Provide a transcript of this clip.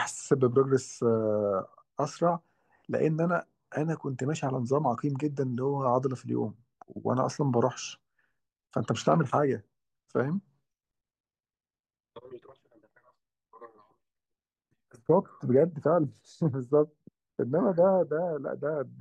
بحس ببروجرس آه اسرع لان انا انا كنت ماشي على نظام عقيم جدا اللي هو عضله في اليوم وانا اصلا ما بروحش فانت مش هتعمل حاجه فاهم بالظبط بجد فعلا بالظبط انما ده ده لا ده ده